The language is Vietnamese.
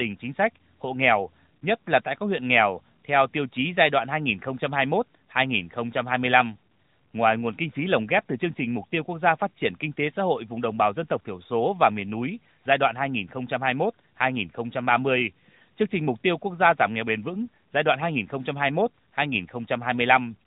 đình chính sách hộ nghèo, nhất là tại các huyện nghèo theo tiêu chí giai đoạn 2021-2025. Ngoài nguồn kinh phí lồng ghép từ chương trình Mục tiêu Quốc gia Phát triển Kinh tế Xã hội vùng đồng bào dân tộc thiểu số và miền núi giai đoạn 2021-2030, chương trình Mục tiêu Quốc gia Giảm nghèo bền vững giai đoạn 2021-2025,